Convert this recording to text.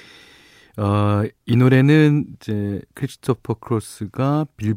어, 이 노래는 이제 크리스토퍼 크로스가